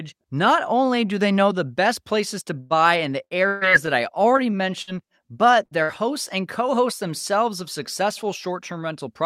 Not only do they know the best places to buy in the areas that I already mentioned, but they're hosts and co-hosts themselves of successful short-term rental